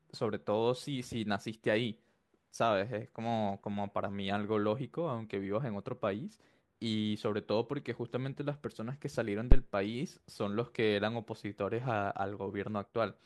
sobre todo si, si naciste ahí, ¿sabes? Es como, como para mí algo lógico, aunque vivas en otro país. Y sobre todo porque justamente las personas que salieron del país son los que eran opositores a- al gobierno actual.